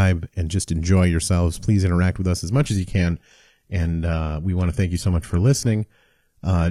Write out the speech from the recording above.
and just enjoy yourselves. Please interact with us as much as you can. And we want to thank you so much for listening. Uh,